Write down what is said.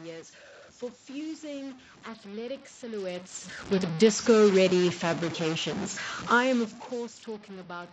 years for fusing athletic silhouettes with disco ready fabrications. I am, of course, talking about